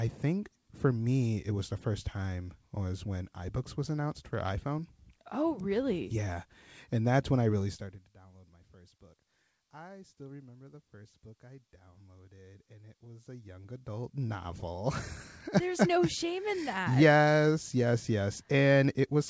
I think for me, it was the first time was when iBooks was announced for iPhone. Oh, really? Yeah. And that's when I really started to download my first book. I still remember the first book I downloaded, and it was a young adult novel. There's no shame in that. Yes, yes, yes. And it was